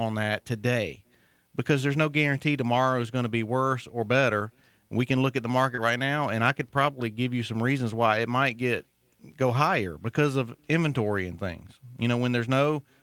on that today because there's no guarantee tomorrow is going to be worse or better. We can look at the market right now, and I could probably give you some reasons why it might get go higher because of inventory and things. You know, when there's no